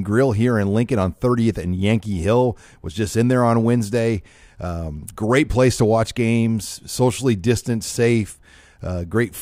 Grill here in Lincoln on 30th and Yankee Hill. Was just in there on Wednesday. Um, great place to watch games, socially distanced, safe uh, great